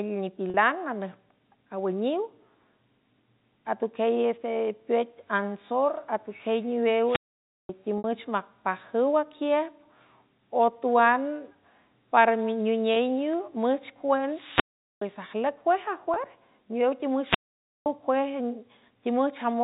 nipilan nj awüniw atuquieysepue antsor atuquiey niwew stetimüch mapajüw aquiej o tuan para nuney müch cuend ajlüc cuej ajuer niwew timüch timüch